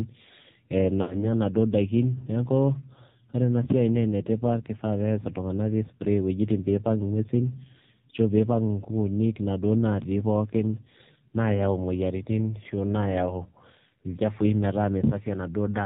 naduo daikin. Neeku ore ena siai nee ene tipat kifaa pees iltung'anak piispray iwuejitin piipang' ing'uesin ashu piipang' nkukuunik naduo natii pookin nayua imoyiaritin ashu nayau ilchafui metaa mee safi ena duo daa.